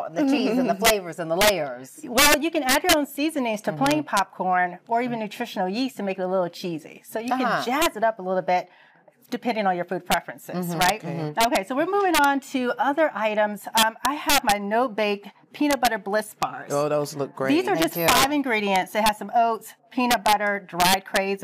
and the cheese and the mm-hmm. flavors and the layers? Well, you can add your own seasonings to mm-hmm. plain popcorn or even nutritional yeast to make it a little cheesy. So you can uh-huh. jazz it up a little bit depending on your food preferences, mm-hmm, right? Mm-hmm. Okay, so we're moving on to other items. Um, I have my no bake peanut butter bliss bars. Oh, those look great. These are just five ingredients. It has some oats, peanut butter, dried craisins,